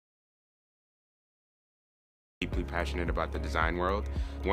deeply passionate about the design world, one